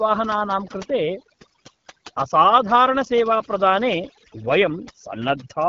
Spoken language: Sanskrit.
वाहनानां कृते असाधारणसेवाप्रदाने वयं सन्नद्धाः